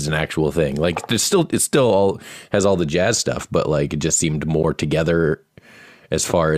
an actual thing like there's still it still all has all the jazz stuff but like it just seemed more together as far